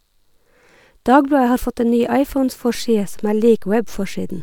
Dagbladet har fått ny iPhoneforside som er lik webforsiden.